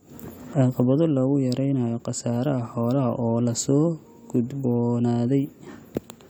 Caqabado lagu yaraynayo khasaaraha xoolaha oo la soo gudboonaaday.